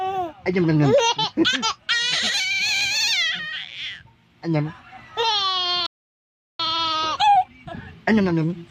Anyam Anyam Anyam anh nhầm nhầm nhầm